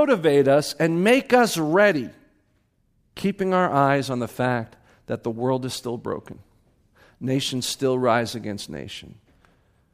motivate us and make us ready, keeping our eyes on the fact that the world is still broken. Nations still rise against nation.